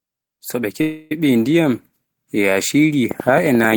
so ɓe keɓi ndiyam e yaaciri haa e naange